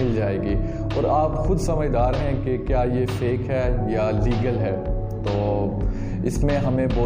मिल जाएगी और आप खुद समझदार हैं कि क्या ये फेक है या लीगल है तो इसमें हमें बहुत